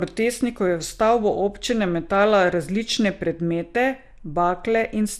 protestnikov je v stavbo občine metala različne predmete, bakle in